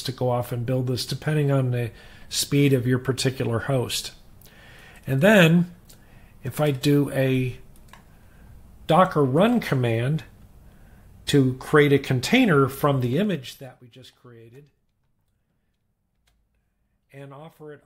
to go off and build this, depending on the speed of your particular host. And then, if I do a Docker run command to create a container from the image that we just created and offer it